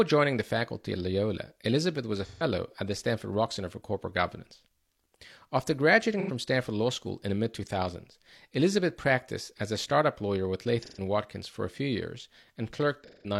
joining the faculty at Loyola, Elizabeth was a fellow at the Stanford Rock Center for Corporate Governance. After graduating from Stanford Law School in the mid 2000s, Elizabeth practiced as a startup lawyer with Latham and Watkins for a few years and clerked Ninth